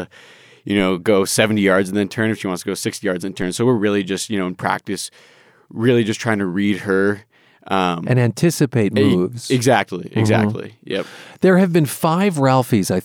you know, go 70 yards and then turn, if she wants to go 60 yards and turn. So we're really just, you know, in practice, really just trying to read her um, and anticipate moves. Exactly, mm-hmm. exactly. Mm-hmm. Yep. There have been five Ralphies, I